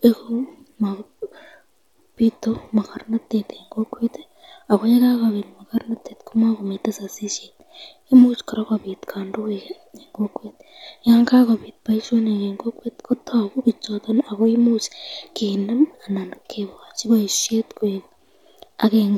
bitu mokornotet en kokwet ak ko yekakobit mokornotet en kokwet komokomiten sosisiet, imuch kora kobit kondoik, yoon kakobit boishonik en kokwet kotoku bichoton ak koimuch kinem anan kokochi boishet koik akeng'e